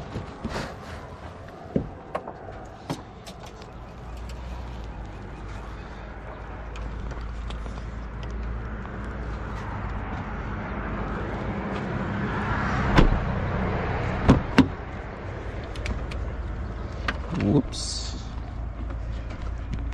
Whoops.